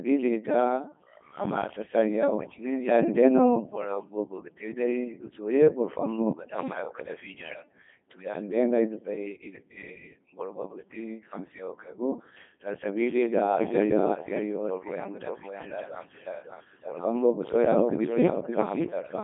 sabili da ama sasare ya wo ki ne. Ya din day no boro boobo ga te day ga soye, boro fo yanmo ga te ga dan firinji ra. To ya din day no ay ga bay iga te boro boobo ga te. Don sabili da sari yawo se boro foyan ga dan firinji ra don amsi sara. Boro foyan mo ga soyawa ka gisi don amsi sara.